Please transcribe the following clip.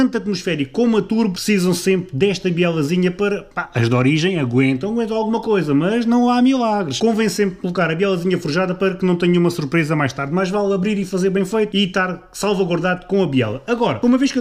tanto atmosférico como a turbo, precisam sempre desta bielazinha para, pá, as de origem aguentam, aguentam é alguma coisa, mas não há milagres. Convém sempre colocar a bielazinha forjada para que não tenha uma surpresa mais tarde, mas vale abrir e fazer bem feito e estar salvaguardado com a biela Agora, uma vez que eu